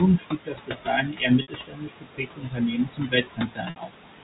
stieg das bis dahin eher mittelständisch geprägte Unternehmen zum Weltkonzern auf.